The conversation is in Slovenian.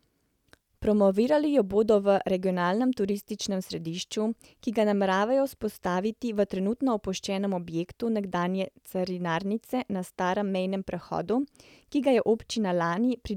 Promovirali jo bodo v regionalnem turističnem središču, ki ga nameravajo vzpostaviti v trenutno opuščenem objektu nekdanje carinarnice na starem mejnem prehodu, ki ga je občina lani